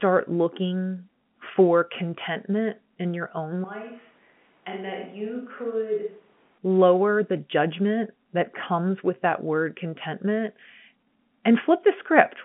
start looking for contentment in your own life and that you could lower the judgment that comes with that word contentment and flip the script,